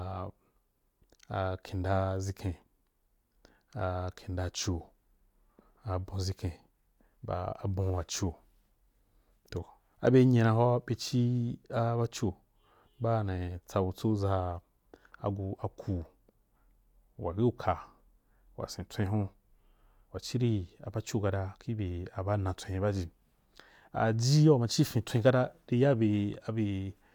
knida ʒiken, a kinda-acio abon ʒiken, ba abon wa cio toh abe nyina hora be ci a baco baa nayi tsa butso ʒa agu aku wagi uka wasen tswen hun, wa ciri a baco kata ki bye a bana tson’i ba ji aji wama ci fin tswen kata ri ya bye